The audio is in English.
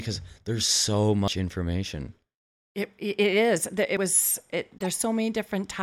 because there's so much information. It it is. It was it, there's so many different